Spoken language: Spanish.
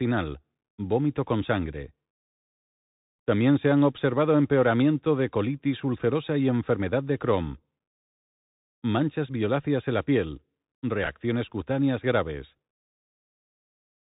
intestinal, vómito con sangre. También se han observado empeoramiento de colitis ulcerosa y enfermedad de Crohn. Manchas violáceas en la piel, reacciones cutáneas graves.